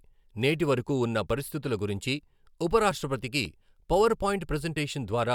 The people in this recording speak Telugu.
నేటి వరకూ ఉన్న పరిస్థితుల గురించి ఉపరాష్ట్రపతికి పవర్పాయింట్ ప్రజంటేషన్ ద్వారా